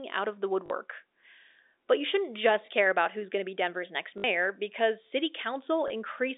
out of the woodwork. But you shouldn't just care about who's going to be Denver's next mayor because city council increasingly